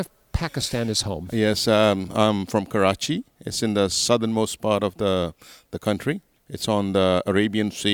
of Pakistan is home? Yes, um, I'm from Karachi. It's in the southernmost part of the the country. It's on the Arabian Sea